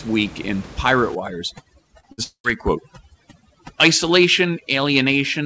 week in Pirate Wires. This great quote isolation, alienation,